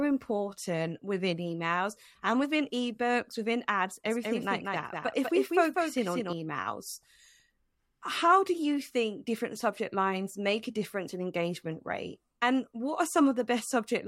important within emails and within ebooks, within ads, everything like that. But if we focus in on emails, how do you think different subject lines make a difference in engagement rate? And what are some of the best subject